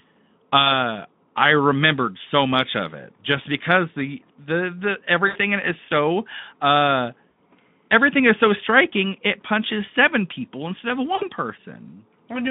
uh, I remembered so much of it just because the the the everything in it is so uh, everything is so striking. It punches seven people instead of one person. Can